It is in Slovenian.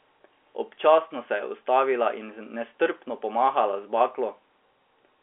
Občasno se je ustavila in nestrpno pomahala z baklo.